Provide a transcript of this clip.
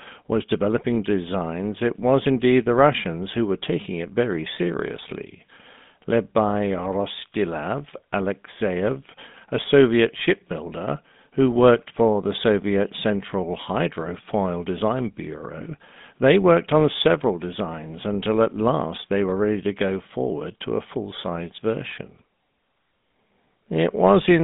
was developing designs, it was indeed the Russians who were taking it very seriously. Led by Rostislav Alexeyev, a Soviet shipbuilder, who worked for the Soviet Central Hydrofoil Design Bureau, they worked on several designs until at last they were ready to go forward to a full size version. It was in